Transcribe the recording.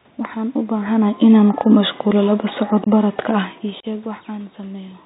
waxaan u baahanahay inaan ku mashquulo laba socod baradka ah ii sheeg waxa aan sameeyo